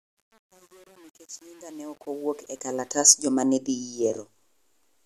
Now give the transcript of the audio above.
Ne ok ayiero nikech nyinga ne ok owuok e kalatas joma ne dhi yiero.